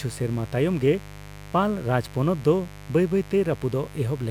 ᱥᱮᱨᱢᱟ ᱛᱟᱭᱚᱢᱜᱮ ᱯᱟᱞ ᱨᱟᱡᱽᱯᱚᱱᱚᱛ ᱫᱚ ᱵᱟᱹᱭᱛᱮ ᱵᱟᱹᱭᱛᱮ ᱨᱟᱹᱯᱩᱫᱚᱜ ᱮᱦᱚᱵ